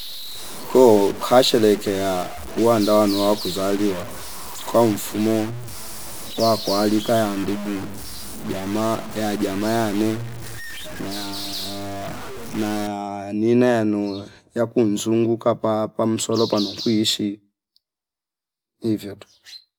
ko kasherekea uwanda nowa kuzaliwa kwa mfumo wa kualika ya ndugu jamaa yajama yane na yaa- na yaa nina yanowa kumzunguka pa- pamsolo pano kwiishi ivyo tuh